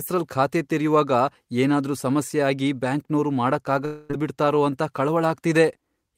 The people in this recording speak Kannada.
ಹೆಸ್ರಲ್ಲ್ ಖಾತೆ ತೆರ್ಯುವಾಗ ಏನಾದ್ರೂ ಸಮಸ್ಯೆ ಆಗಿ ಬ್ಯಾಂಕ್ನೋರು ಮಾಡಕ್ಕಾಗಲ್ಲ ಅಂದ್ಬಿಡ್ತಾರೋ ಅಂತ ಕಳವಳ ಆಗ್ತಿದೆ,